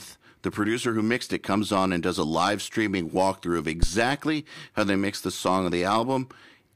the producer who mixed it comes on and does a live streaming walkthrough of exactly how they mixed the song of the album